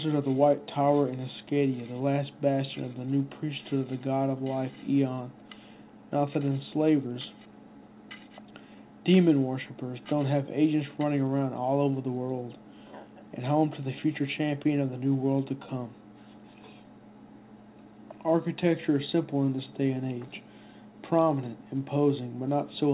of the White Tower in Escadia, the last bastion of the new priesthood of the god of life, Eon. Not that enslavers, demon worshippers, don't have agents running around all over the world, and home to the future champion of the new world to come. Architecture is simple in this day and age prominent, imposing, but not so